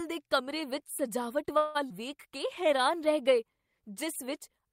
ਦੇ ਕਮਰੇ ਵਿੱਚ ਸਜਾਵਟ ਵੱਲ ਵੇਖ ਕੇ ਹੈਰਾਨ ਰਹਿ ਗਏ ਜਿਸ ਵਿੱਚ